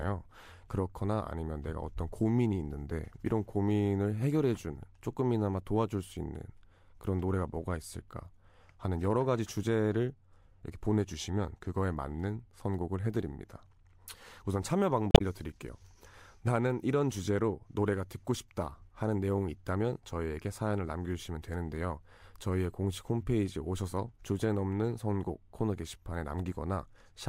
그렇거나 아니면 내가 어떤 고민이 있는데 이런 고민을 해결해주는 조금이나마 도와줄 수 있는 그런 노래가 뭐가 있을까 하는 여러 가지 주제를 이렇게 보내주시면 그거에 맞는 선곡을 해드립니다. 우선 참여 방법을 알려드릴게요. 나는 이런 주제로 노래가 듣고 싶다 하는 내용이 있다면 저희에게 사연을 남겨주시면 되는데요. 저희의 공식 홈페이지 에 오셔서 주제 넘는 선곡 코너 게시판에 남기거나 샵